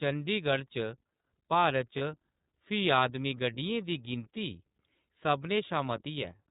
चंडीगढ़ च भारत च फी आदमी गड्डियें दी गिनती सभनें शा मती ऐ।